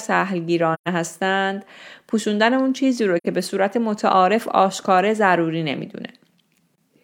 سهلگیرانه هستند پوشوندن اون چیزی رو که به صورت متعارف آشکاره ضروری نمیدونه.